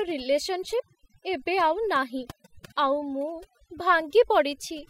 relationship ଏବେ ଆଉ ନାହିଁ, ଆଉ ମୁଁ ଭାଙ୍ଗି ପଡ଼ିଛି